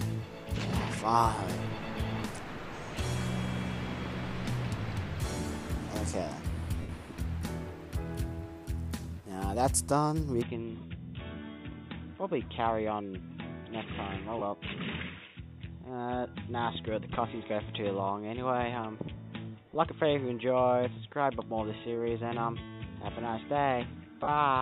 Fine. Okay. Now that's done. We can probably carry on next time. Oh well. Uh, nah, screw it. The cutscenes go for too long. Anyway, um, like a favor, you enjoy, subscribe for more of this series, and um, have a nice day. Bye.